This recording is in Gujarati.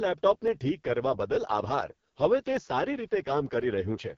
લેપટોપને ઠીક કરવા બદલ આભાર. તે હવે સારી રીતે કામ કરી રહ્યું છે.